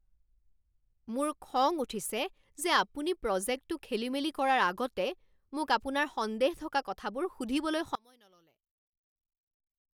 মোৰ খং উঠিছে যে আপুনি প্ৰজেক্টটো খেলিমেলি কৰাৰ আগতে মোক আপোনাৰ সন্দেহ থকা কথাবোৰ সুধিবলৈ সময় নল'লে।